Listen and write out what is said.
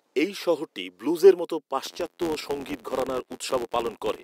এই শহরটি ব্লুজের মতো পাশ্চাত্য সঙ্গীত ঘরানার উৎসবও পালন করে।